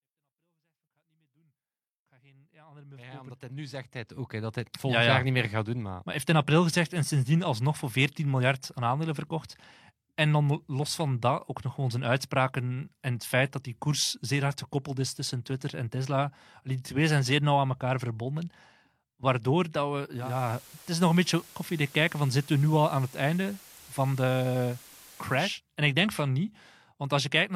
heeft in april gezegd: van, Ik ga het niet meer doen ga geen ja, andere meer Ja, omdat hij nu zegt hij het ook, hè, dat hij het volgend jaar niet meer gaat doen. Maar... heeft in april gezegd en sindsdien alsnog voor 14 miljard aan aandelen verkocht. En dan los van dat ook nog gewoon zijn uitspraken en het feit dat die koers zeer hard gekoppeld is tussen Twitter en Tesla. Die twee zijn zeer nauw aan elkaar verbonden. Waardoor dat we, ja, het is nog een beetje koffie kijken van zitten we nu al aan het einde van de crash? En ik denk van niet. Want als je kijkt naar